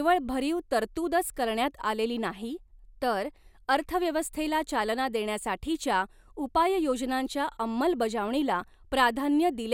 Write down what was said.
केवळ भरीव तरतूदच करण्यात आलेली नाही तर अर्थव्यवस्थेला चालना देण्यासाठीच्या उपाययोजनांच्या अंमलबजावणीला प्राधान्य दिले